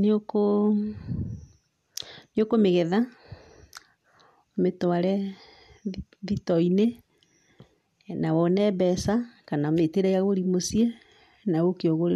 nĩũkũ, nĩũkũmĩgetha ũmĩtware thitoo-inĩ na wone mbeca kana ũmĩtĩre agũri mũcii na ũke ũgũrĩrwo